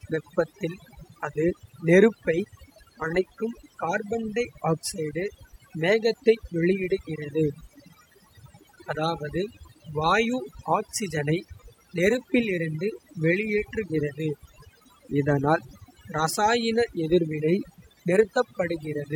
வெப்பத்தில் அது நெருப்பை அணைக்கும். கார்பன் டை ஆக்சைடு மேகத்தை வெளியிடுகிறது. அதாவது வாயு ஆக்ஸிஜனை நெருப்பிலிருந்து. வெளியேற்றுகிறது இதனால் இரசாயன. எதிர்வினை நிறுத்தப்படுகிறது.